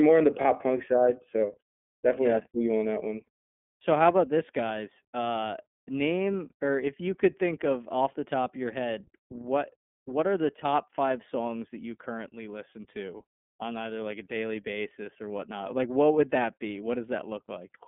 more on the pop punk side. So definitely yeah. I feel you on that one. So how about this, guys? Uh, name or if you could think of off the top of your head, what what are the top five songs that you currently listen to on either like a daily basis or whatnot? Like, what would that be? What does that look like?